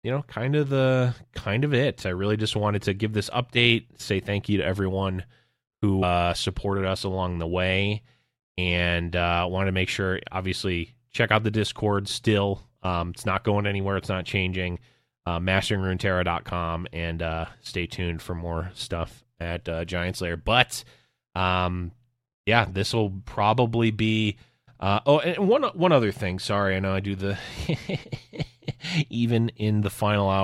you know, kind of the kind of it. I really just wanted to give this update, say thank you to everyone who uh, supported us along the way, and uh, wanted to make sure, obviously, check out the Discord. Still, um, it's not going anywhere. It's not changing. Uh, MasteringRuneTerra.com and uh, stay tuned for more stuff at uh, Lair, But um, yeah, this will probably be. Uh, oh, and one one other thing. Sorry, I know I do the even in the final hour,